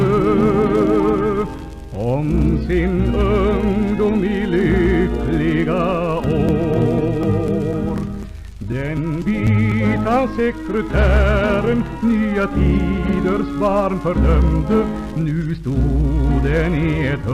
om sin ungdom i lyckliga år. Den vita sekretären nya tiders barn fördömde. Nu stod den i ett